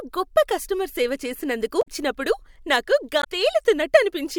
గొప్ప కస్టమర్ సేవ చేసినందుకు వచ్చినప్పుడు నాకు తేలుతున్నట్టు అనిపించింది.